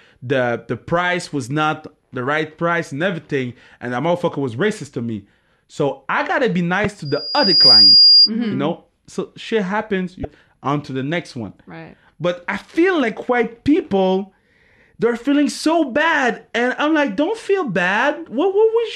the the price was not the right price and everything, and that motherfucker was racist to me. So I gotta be nice to the other client. Mm-hmm. You know? So shit happens, you it, on to the next one. Right. But I feel like white people they're feeling so bad. And I'm like, don't feel bad. What, what would